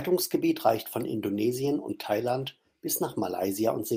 Verbreitungsgebiet reicht von Indonesien und Thailand bis nach Malaysia und